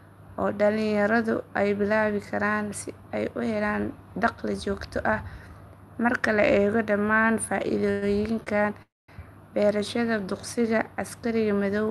oo dhalinyaradu ay bilaabi karaan si ay u helaan dakhli joogto ah. Marka la eego dhammaan faa’iidooyinkan, beerashada duqsiga askariga madhow